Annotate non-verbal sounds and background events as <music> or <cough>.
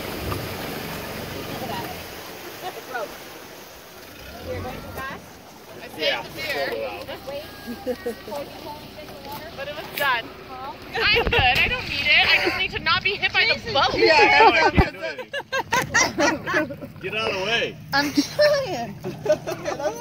yeah, <laughs> but it was done. I'm good. I don't need it. I just need to not be hit by the boat. Yeah. Get out of the way. I'm trying. <laughs> let's